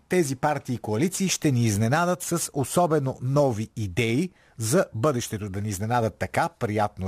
тези партии и коалиции ще ни изненадат с особено нови идеи за бъдещето, да ни изненадат така, приятно